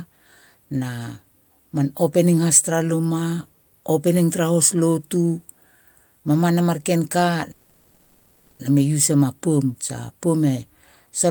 na openning has tra luma. openning tra hos- lotu mamana na marken ka lame use sema pom. tsia pom e